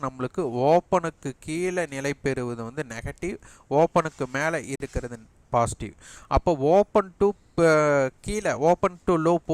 நம்மளுக்கு ஓப்பனுக்கு கீழே நிலை பெறுவது வந்து நெகட்டிவ் ஓப்பனுக்கு மேலே இருக்கிறது பாசிட்டிவ் அப்போ ஓப்பன் டு கீழே ஓப்பன் டு லோ